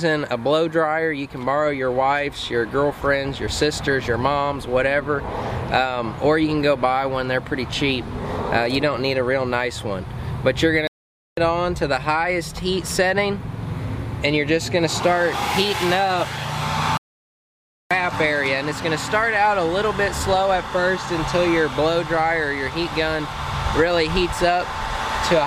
using a blow dryer. You can borrow your wife's, your girlfriend's, your sister's, your mom's, whatever. Um, or you can go buy one, they're pretty cheap. Uh, you don't need a real nice one. But you're gonna it on to the highest heat setting and you're just gonna start heating up wrap area and it's going to start out a little bit slow at first until your blow dryer or your heat gun really heats up to a